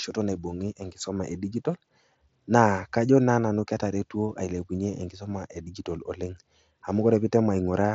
enashoto naibung'i enkisoma e digitol, naa kajo na nanu ketaretwo ailepunye, enkisuma e digitol oleng' . Amu ore pee item aing'uraa